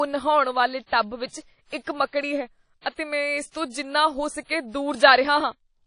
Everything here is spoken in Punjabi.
ਨਹਾਉਣ ਵਾਲੇ ਟੱਬ ਵਿੱਚ ਇੱਕ ਮੱਕੜੀ ਹੈ ਅਤੇ ਮੈਂ ਇਸ ਤੋਂ ਜਿੰਨਾ ਹੋ ਸਕੇ ਦੂਰ ਜਾ ਰਿਹਾ ਹਾਂ।